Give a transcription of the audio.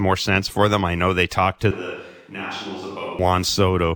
more sense for them. I know they talked to the Nationals about Juan Soto,